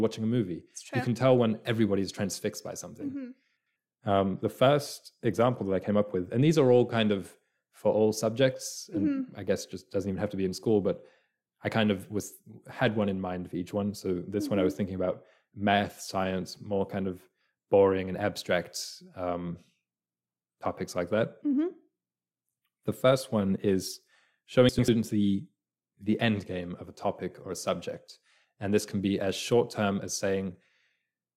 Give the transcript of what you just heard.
watching a movie. You can tell when everybody's transfixed by something. Mm-hmm. Um, the first example that I came up with, and these are all kind of for all subjects, and mm-hmm. I guess just doesn't even have to be in school, but I kind of was had one in mind for each one. So this mm-hmm. one I mm-hmm. was thinking about math, science, more kind of boring and abstract um, topics like that. Mm-hmm. The first one is showing students the the end game of a topic or a subject. And this can be as short term as saying,